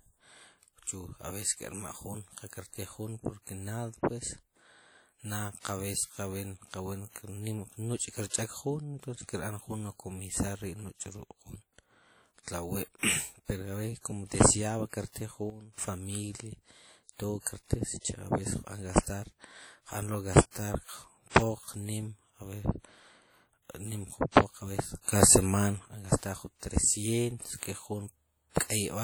chu aves kerma' jun qa kertij jun porque nad pues nad aves qawen qawen nuch kerch'ejun kerb'an jun ekomisar jun tlawi pero aves desiab kertij jun familia tod kertij jun secha por es qb'an gastar qb'an lo gastar poq nim aves nim jun poq la seman qb'an lo gastar ju tresient ke'jun pk'eyb'al